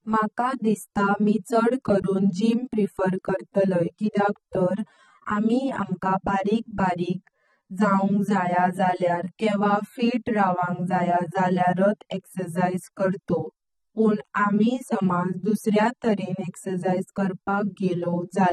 माका दिसता मी चड करून जिम प्रेफर करतलय किद्याक तार आमी आमका बारिक जाऊंग जातया जाल्यार केवा फिट रावांग जातया जाल्यारात एक्सरसाइज करतोव पण आमी समाज दुसऱ्या तारेन एक्सरसाइज करपाक गेलोव